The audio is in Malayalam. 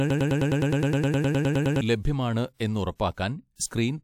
ലഭ്യമാണ് എന്നുറപ്പാക്കാൻ സ്ക്രീൻ